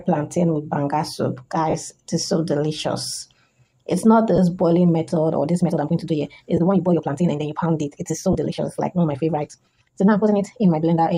plantain with banga soup? Guys, it is so delicious. It's not this boiling method or this method I'm going to do here. It's the one you boil your plantain and then you pound it. It is so delicious. It's like one of my favorites. So now I'm putting it in my blender and